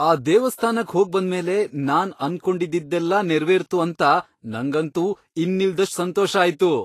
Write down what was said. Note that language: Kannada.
ಆ ದೇವಸ್ಥಾನಕ್ ಹೋಗ್ಬಂದ್ಮೇಲೆ ನಾನ್ ಅನ್ಕೊಂಡಿದ್ದಿದ್ದೆಲ್ಲ ನೆರವೇರ್ತು ಅಂತ ನಂಗಂತೂ ಇನ್ನಿಲ್ದಷ್ಟ್ ಸಂತೋಷ ಆಯ್ತು.